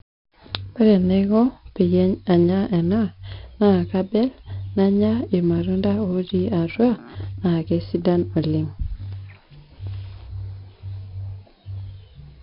Ore enaiko peyie anya ena, na kabel nanya irmatunda otii atua, na kesidan oleng'.